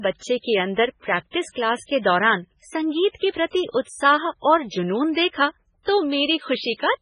बच्चे के अंदर प्रैक्टिस क्लास के दौरान संगीत के प्रति उत्साह और जुनून देखा तो मेरी खुशी का